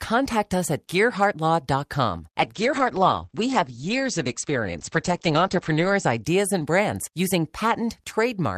Contact us at gearhartlaw.com at Gearhart Law, we have years of experience protecting entrepreneurs' ideas and brands using patent, trademark,